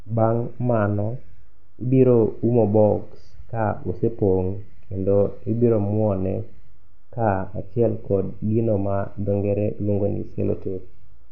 Bang' mano, ibiro umo boks ka osepong' kendo ibiro muone kaachiel kod gino ma dhongere luongo ni selotape.